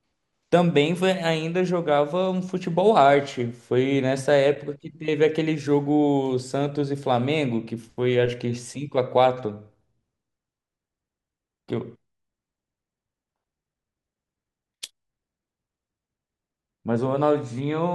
também foi- ainda jogava um futebol arte. Foi nessa época que teve aquele jogo Santos e Flamengo, que foi acho que 5 a quatro Mas o Ronaldinho,